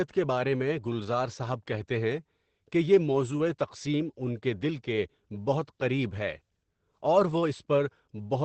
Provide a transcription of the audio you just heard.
کے بارے میں گلزار صاحب کہتے ہیں کہ 'یہ موضوع تقسیم ان کے دل کے بہت قریب ہے' اور وہ 'اس پر بہت